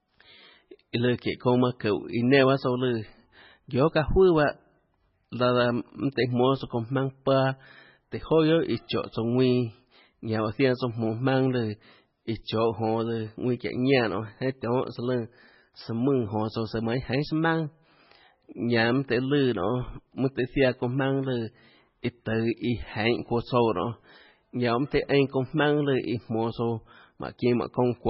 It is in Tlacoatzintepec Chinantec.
nenã bahâ tsouã lùã guiohà çaâ juøà bahâ laã daã iã jmónâ tsouã çounã jmaønâ paâ tùhå joà guiohà iã chóhå tsouã ðuinã ñanã oå zainã tsouã jmonå maønâ lùã iã chohå jonå tsøã ðuinã çiáhå ñánã nionê tionhâ søã lùnã søã mùnã jonå tsouã øã manã iâ jeinhà sùà jmaønà ñanã mønâ tøhê lùã nonê mønâ tøhê zaiã çounã jmaønâ lùã iã tøå iã jeinhå çuoã tsouã nonê ñan mønâ tøhê einã çounã jmaønâ lùã iã jmonå tsouã mánhå çinå mánhå çounã çuáhå nonê iã nenã jonã lùã manè zihå ninâ guiohà iâ jouà laã mønâ lùã juahà iã ðùnã tsouã mønâ tøhê lùã jeinhâ nionå jmaønâ dehâ manè jmaùnhà guiohà çaâ juøà tióhå jonhå nenã bahâ ñanã nanâ guiánhã raã ðùnã nonê iã nenã jonã lùã çounã iã